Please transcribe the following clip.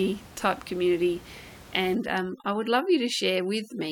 me type community? And um, I would love you to share with me